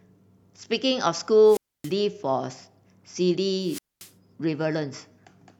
speaking of school live force silly rivalries